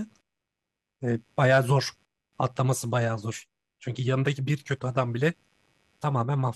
da E, bayağı zor. Atlaması bayağı zor. Çünkü yanındaki bir kötü adam bile tamamen